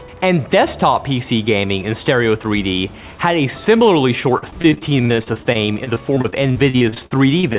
and desktop PC gaming in Stereo 3D had a similarly short 15 minutes of fame in the form of NVIDIA's 3D